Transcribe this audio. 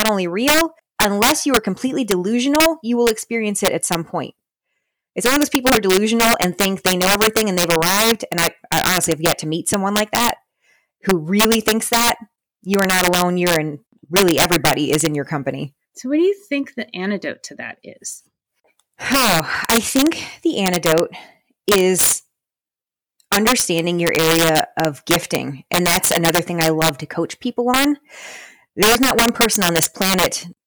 only real, unless you are completely delusional, you will experience it at some point. It's only those people who are delusional and think they know everything and they've arrived. And I, I honestly have yet to meet someone like that who really thinks that. You are not alone. You're in really everybody is in your company. So, what do you think the antidote to that is? Oh, I think the antidote is understanding your area of gifting. And that's another thing I love to coach people on there's not one person on this planet.